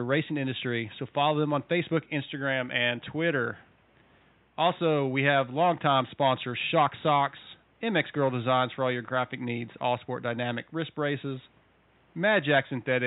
racing industry, so follow them on Facebook, Instagram, and Twitter. Also, we have longtime sponsors Shock Socks, MX Girl Designs for all your graphic needs, All Sport Dynamic wrist braces, Mad Jack Synthetic,